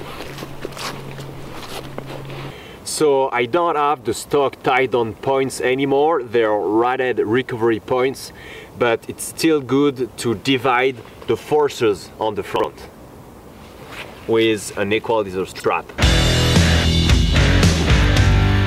So I don't have the stock tie-down points anymore, they're rated recovery points but it's still good to divide the forces on the front with an equalizer strap.